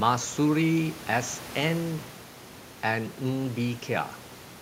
Masuri S N and Ng Bee Kia